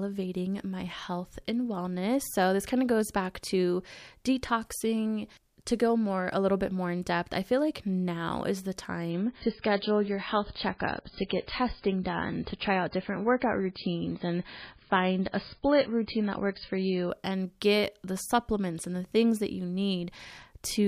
elevating my health and wellness. So this kind of goes back to detoxing, to go more a little bit more in depth, I feel like now is the time to schedule your health checkups, to get testing done, to try out different workout routines and find a split routine that works for you and get the supplements and the things that you need